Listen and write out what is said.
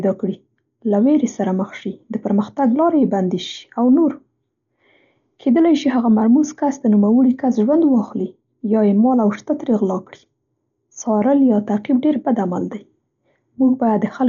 پیدا کړي، له وېرې سره مخ شي، د پرمختګ لارې یې بندې شي او نور. کېدلی شي هغه مرموز کس د نومړي ژوند واخلي یا یې مال او شته ترې غلا کړي. څارل یا تعقیب ډېر بد عمل دی. موږ باید د خلکو